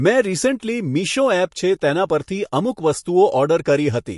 મેં recently Meesho app છે તેના પરથી અમુક વસ્તુઓ ઑર્ડર કરી હતી